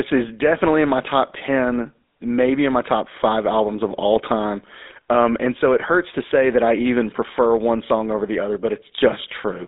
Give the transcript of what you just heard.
is definitely in my top 10, maybe in my top five albums of all time. Um, and so it hurts to say that I even prefer one song over the other, but it's just true.